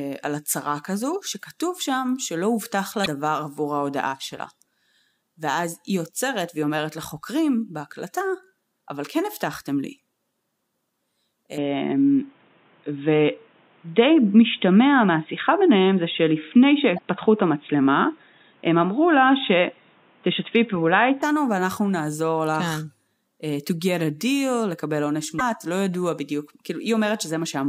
אה, על הצהרה כזו, שכתוב שם שלא הובטח לה דבר עבור ההודעה שלה. ואז היא עוצרת והיא אומרת לחוקרים בהקלטה, אבל כן הבטחתם לי. אמ, ודי משתמע מהשיחה ביניהם זה שלפני שפתחו את המצלמה, הם אמרו לה שתשתפי פעולה איתנו ואנחנו נעזור לך. כן. אה, to get a deal, לקבל עונש מופחת, לא ידוע בדיוק, כאילו היא אומרת שזה מה שאמרו